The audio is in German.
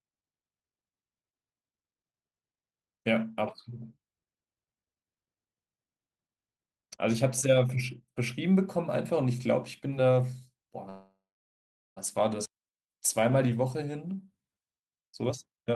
Ja, absolut. Also ich habe es ja versch- beschrieben bekommen einfach und ich glaube, ich bin da, boah, was war das? Zweimal die Woche hin, sowas?